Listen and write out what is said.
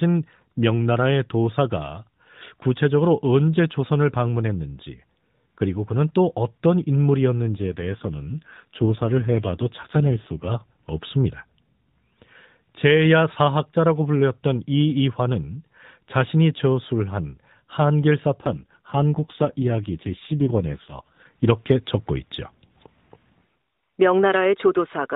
가진 명나라의 도사가 구체적으로 언제 조선을 방문했는지, 그리고 그는 또 어떤 인물이었는지에 대해서는 조사를 해봐도 찾아낼 수가 없습니다. 제야 사학자라고 불렸던 이이화는 자신이 저술한 한길사판 한국사 이야기 제12권에서 이렇게 적고 있죠. 명나라의 조도사가